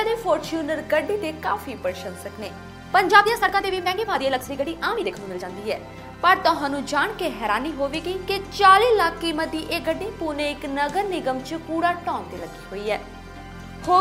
ਦੇ ਫੋਰਚੂਨਰ ਗੱਡੀ ਦੇ ਕਾਫੀ ਪ੍ਰਸ਼ੰਸਕ ਨੇ ਪੰਜਾਬ ਦੀਆਂ ਸੜਕਾਂ ਤੇ ਵੀ ਮਹਿੰਗੇ ਭਾਅ ਦੀ ਲਕਸਰੀ ਗੱਡੀ ਆਮ ਹੀ ਦੇਖਣ ਨੂੰ ਮਿਲ ਜਾਂਦੀ ਹੈ ਪਰ ਤੁਹਾਨੂੰ ਜਾਣ ਕੇ ਹੈਰਾਨੀ ਹੋਵੇਗੀ ਕਿ 40 ਲੱਖ ਕੀਮਤ ਦੀ ਇਹ ਗੱਡੀ ਪੂਨੇ ਇੱਕ ਨਗਰ ਨਿਗਮ ਚ ਕੂੜਾ ਢਾਉਣ ਤੇ ਲੱਗੀ ਹੋਈ ਹੈ ਹੋ